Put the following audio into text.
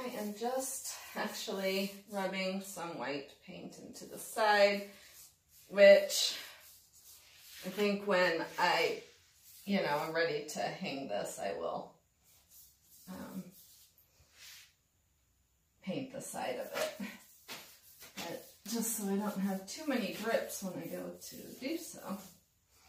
I am just actually rubbing some white paint into the side, which I think when I, you know, I'm ready to hang this, I will um, paint the side of it. But just so I don't have too many drips when I go to do so.